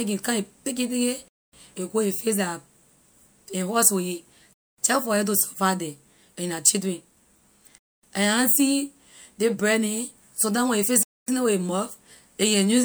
a can come a a go a fix la house with a just for a to survive the and la children and I na see ley bird neh sometime when a fixing it with a mouth a can use